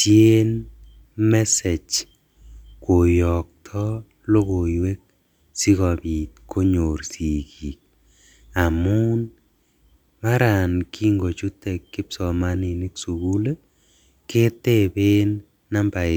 message koyokto logoiwek sikobit konyor sigik, amun maran kingochute kipsomaninik sukul ii keteben nambaishek